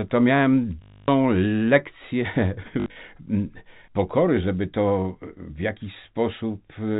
to miałem dużą lekcję pokory, żeby to w jakiś sposób y,